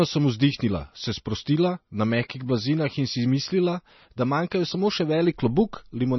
sem vzdihnila, se sprostila na mehkih blazinah in si mislila, da manjkajo samo še velik klobuk,